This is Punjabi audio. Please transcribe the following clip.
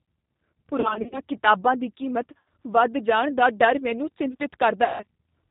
ਪੁਰਾਣੀਆਂ ਕਿਤਾਬਾਂ ਦੀ ਕੀਮਤ ਵੱਧ ਜਾਣ ਦਾ ਡਰ ਮੈਨੂੰ ਚਿੰਤਤ ਕਰਦਾ